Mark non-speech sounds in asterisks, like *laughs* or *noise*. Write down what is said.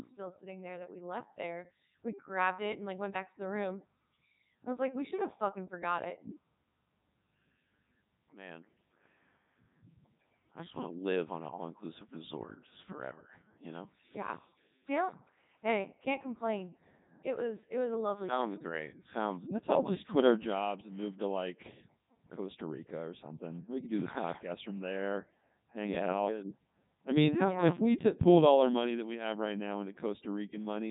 still sitting there that we left there." We grabbed it and like went back to the room. I was like, "We should have fucking forgot it." Man, I just want to live on an all inclusive resort just forever, you know? Yeah. Yeah. Hey, can't complain. It was it was a lovely Sounds time. great. Sounds let's all just quit our jobs and move to like Costa Rica or something. We could do this *laughs* podcast from there, hang yeah, out. I mean, how yeah. if we t- pooled all our money that we have right now into Costa Rican money,